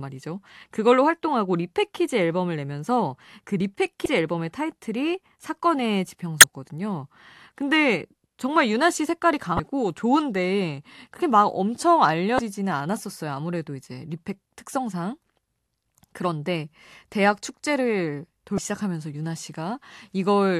말이죠. 그걸로 활동하고 리패키지 앨범을 내면서 그 리패키지 앨범의 타이틀이 사건의 지평선이었거든요. 근데 정말 윤나씨 색깔이 강한 노래고 좋은데 그게 막 엄청 알려지지는 않았었어요. 아무래도 이제 리팩 특성상. 그런데 대학 축제를 돌기 시작하면서 유나 씨가 이걸